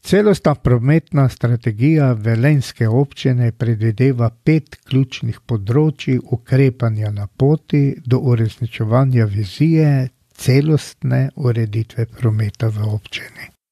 Celostna prometna strategija velenjske občine predvideva pet ključnih področij ukrepanja na poti do uresničevanja vizije celostne ureditve prometa v občini.